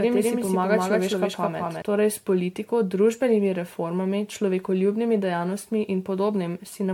katerimi si pomaga človeška pamet, torej s politiko, družbenimi reformami, človekoljubnimi dejavnostmi in podobnim si